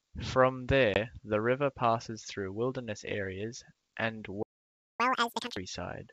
From there, the river passes through wilderness areas and well as the countryside.